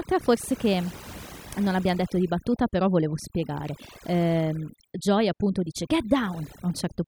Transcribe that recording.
forse che non abbiamo detto di battuta, però volevo spiegare. Eh, Joy appunto dice get down a un certo